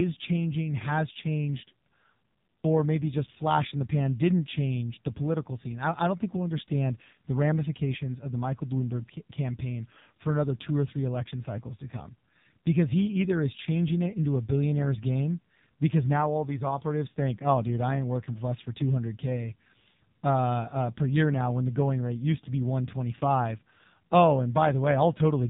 is changing, has changed or maybe just flash in the pan didn't change the political scene. I, I don't think we'll understand the ramifications of the Michael Bloomberg campaign for another two or three election cycles to come because he either is changing it into a billionaire's game because now all these operatives think, oh, dude, I ain't working for less for 200K uh, uh, per year now when the going rate used to be 125. Oh, and by the way, I'll totally